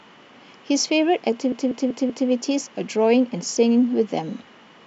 his favourite activities are drawing and singing with them